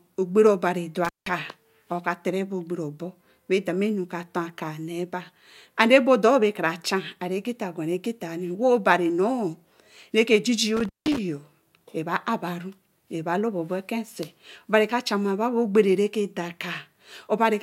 ogbare órbo nei ba, kara chan aru geta wa gwaru ageta obari nor re ke jii jii yo, reba a baru reba lobor ken sweer, obari ke chama ba bóó gbare re ke doka, obari